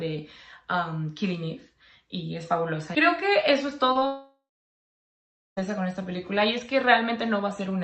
de um, Killing Eve, y es fabulosa. Creo que eso es todo. tristeza con esta película y es que realmente no va a ser un